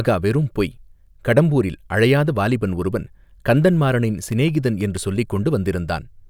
ஆகா வெறும் பொய் கடம்பூரில் அழையாத வாலிபன் ஒருவன் கந்தன்மாறனின் சிநேகிதன் என்று சொல்லிக்கொண்டு வந்திருந்தான்.